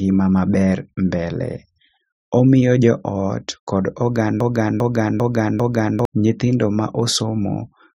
ngima maber mbele ,omiyo joot jod oganda Nyithindo ma osomo